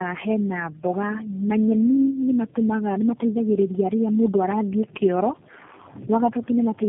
hena mboga, manyeni nĩ mateithagĩrĩria rĩrĩa mũndũ arathiĩ kĩoro, rwa gatatũ